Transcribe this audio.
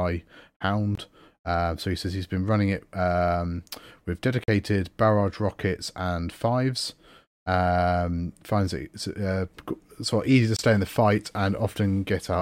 fly Hound. Uh, so he says he's been running it um, with dedicated barrage rockets and fives. Um, finds it uh, sort of easy to stay in the fight and often get out